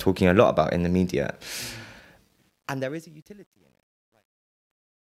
talking a lot about in the media. And there is a utility in it, like you know, obviously